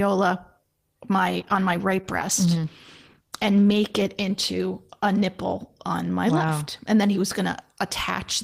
areola, my on my right breast, mm-hmm. and make it into a nipple on my wow. left, and then he was going to attach